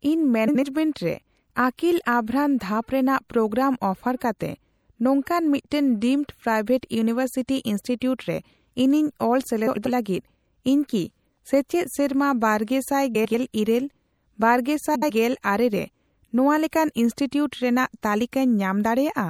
ᱤᱧ ᱢᱮᱱᱮᱡᱢᱮᱱᱴ ᱨᱮ ᱟᱹᱠᱤᱞ ᱟᱵᱷᱨᱟᱱ ᱫᱷᱟᱯ ᱨᱮᱱᱟᱜ ᱯᱨᱳᱜᱨᱟᱢ ᱚᱯᱷᱟᱨ ᱠᱟᱛᱮ ᱱᱚᱝᱠᱟᱱ ᱢᱤᱫᱴᱟᱝ ᱰᱤᱢᱰ ᱯᱨᱟᱭᱵᱷᱮᱴ ᱤᱭᱩᱱᱤᱣᱮᱨᱥᱤᱴᱤ ᱤᱱᱥᱴᱤᱴᱤᱭᱩᱴ ᱨᱮ ᱤᱧᱤᱧ ᱚᱞ ᱥᱮᱞᱮᱫᱚᱜ ᱞᱟᱹᱜᱤᱫ, ᱤᱧ ᱠᱤ ᱥᱮᱪᱮᱫ ᱥᱮᱨᱢᱟ ᱵᱟᱨᱜᱮᱥᱟᱭ ᱜᱮᱞ ᱤᱨᱟᱹᱞ ᱼᱵᱟᱨᱜᱮᱥᱟᱭ ᱜᱮᱞ ᱟᱨᱮ ᱨᱮ ᱱᱚᱣᱟ ᱞᱮᱠᱟᱱ ᱤᱱᱥᱴᱤᱴᱤᱭᱩᱴ ᱨᱮᱱᱟᱜ ᱛᱟᱞᱤᱠᱟᱧ ᱧᱟᱢ ᱫᱟᱲᱮᱭᱟᱜᱼᱟ